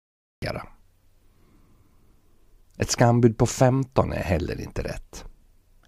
fungerar. Ett skambud på 15 är heller inte rätt.